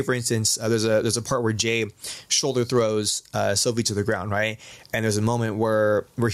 for instance, uh, there's a, there's a part where Jay shoulder throws, uh, Sylvie to the ground. Right. And there's a moment where, where